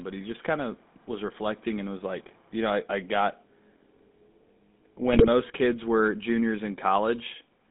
but he just kind of was reflecting and was like, you know, I, I got, when most kids were juniors in college,